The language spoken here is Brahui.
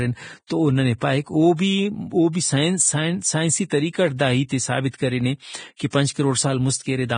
تو او ننے پائک او بھی او بھی سائنس سائنس سائنسی طریقہ ٹی ثابت کرینے کہ پنچ کروڑ سال مُست کہ دا